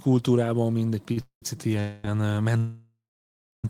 kultúrában, mind egy picit ilyen